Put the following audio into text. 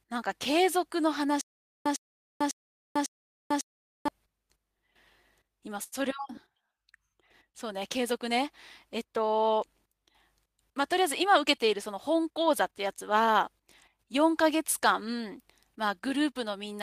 なんか継続の話今それを、そうね、継続ね。えっと、まあ、とりあえず今受けているその本講座ってやつは、4ヶ月間、まあグループのみん